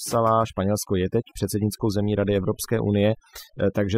psala, Španělsko je teď předsednickou zemí Rady Evropské unie, eh, takže